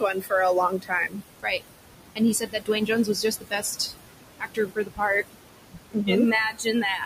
one for a long time. Right. And he said that Duane Jones was just the best actor for the part. Mm-hmm. Imagine that.